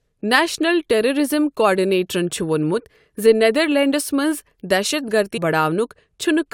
national terrorism کوآرڈِنیٹرَن چُھ ووٚنمُت زِ نیدرلینٛڈس منٛز دہشت گردی بَڑاونک چھٗنہٕ